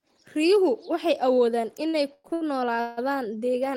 Riyuhu waxay awoodaan inay ku noolaadaan deegaan